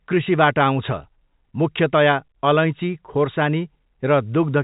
कृषिबाट आउँछ, मुख्यतया अलैँची खोर्सानी र दुग्ध